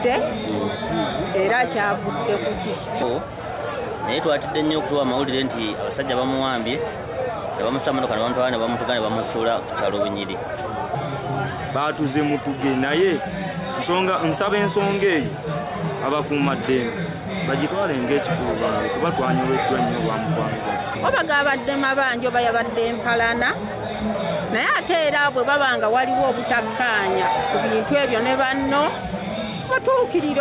era kyavudde ku kiko naye twatidde nnyo okutuwa amawulire nti abasajja bamuwambye nebamusamanuka nebamutwala nebamutuga nebamusuula ku kyalo bunyiri batuze mutuge naye nsonga nsaba ensonga eyo abakuumaddeemu bagitwale ngaekikulu bange kuba twanyoleddwa nnyo bwamukwanga obaga abadde mabanja oba yabadde empalana naye ate era bwe baba nga waliwo obutakkaanya ku bintu ebyo ne banno batuukirira